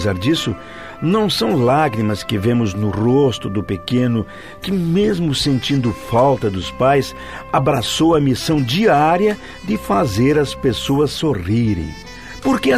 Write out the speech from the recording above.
disso, não são lágrimas que vemos no rosto do pequeno que, mesmo sentindo falta dos pais, abraçou a missão diária de fazer as pessoas sorrirem. Por que